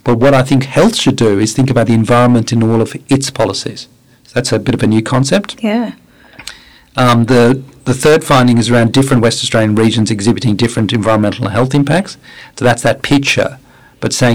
But what I think health should do is think about the environment in all of its policies. So that's a bit of a new concept. Yeah. Um, the the third finding is around different West Australian regions exhibiting different environmental health impacts. So that's that picture, but saying